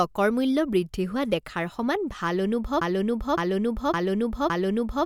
ষ্টকৰ মূল্য বৃদ্ধি হোৱা দেখাৰ সমান ভাল অনুভৱ